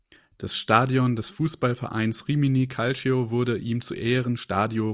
Das Stadion des Fußballvereins Rimini Calcio wurde ihm zu Ehren Stadio